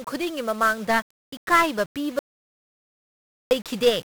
ꯈꯨꯗꯤꯡꯒꯤ ꯃꯃꯥꯡꯗ ꯏꯀꯥꯏꯕ ꯄꯤꯕꯒꯤ ꯂꯩꯈꯤꯗꯦ ꯫